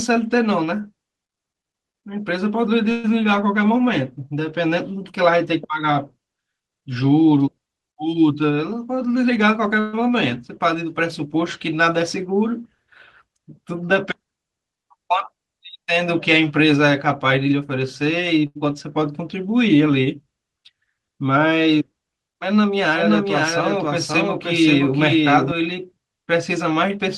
CLT não, né? A empresa pode desligar a qualquer momento, independente do que lá tem que pagar juro, multa, ela pode desligar a qualquer momento. Você parte do pressuposto que nada é seguro, tudo dependendo do que a empresa é capaz de lhe oferecer e quanto você pode contribuir ali. Mas Mas na minha área de atuação, eu percebo que o mercado ele precisa mais de